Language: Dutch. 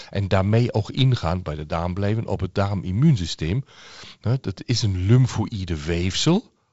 En daarmee ook ingaan, bij de darm op het darmimmuunsysteem. dat is een lymfoïde weefsel